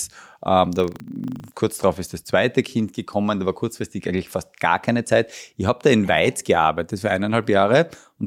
Ähm, da, kurz darauf ist das zweite Kind gekommen, da war kurzfristig eigentlich fast gar keine Zeit. Ich habe da in Weiz gearbeitet für eineinhalb Jahre und